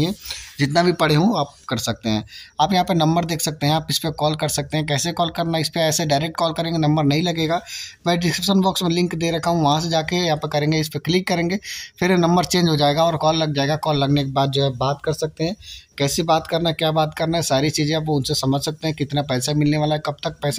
है जितना भी पढ़े हों आप कर सकते हैं आप यहाँ पर नंबर देख सकते हैं आप इस पर कॉल कर सकते हैं कैसे कॉल करना इस पर ऐसे डायरेक्ट कॉल करेंगे नंबर नहीं लगेगा मैं डिस्क्रिप्शन बॉक्स में लिंक दे रखा हूँ वहाँ से जाके यहाँ पर करेंगे इस पर क्लिक करेंगे फिर नंबर चेंज हो जाएगा और कॉल लग जाएगा कॉल लगने के बाद जो है बात कर सकते हैं कैसी बात करना है क्या बात करना है सारी चीज़ें आप उनसे समझ सकते हैं कितना पैसा मिलने वाला है कब तक पैसा